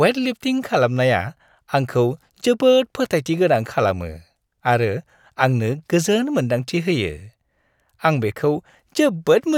Weight lifting खालामनाया आंखौ जोबोद फोथायथि गोनां खालामो आरो आंनो गोजोन मोन्दांथि होयो। आं बेखौ जोबोद